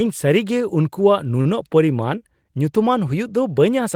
ᱤᱧ ᱥᱟᱹᱨᱤᱜᱮ ᱩᱱᱠᱩᱣᱟᱜ ᱱᱩᱱᱟᱹᱜ ᱯᱚᱨᱤᱢᱟᱱ ᱧᱩᱛᱩᱢᱟᱱ ᱦᱩᱭᱩᱜ ᱫᱚ ᱵᱟᱹᱧ ᱟᱸᱥ